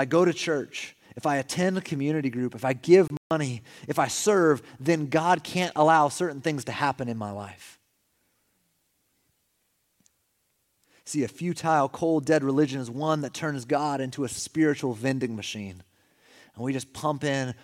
I go to church, if I attend a community group, if I give money, if I serve, then God can't allow certain things to happen in my life. See, a futile, cold, dead religion is one that turns God into a spiritual vending machine. And we just pump in